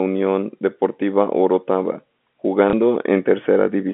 Unión Deportiva Orotava, jugando en Tercera División.